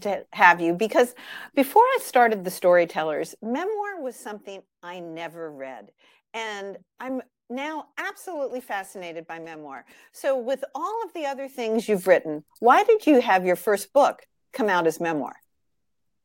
to have you because before I started The Storytellers, memoir was something I never read. And I'm now absolutely fascinated by memoir. So, with all of the other things you've written, why did you have your first book come out as memoir?